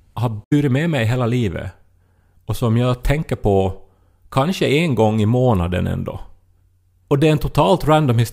har burit med mig hela livet. Och som jag tänker på Kanske en gång i månaden ändå. Och det är en totalt random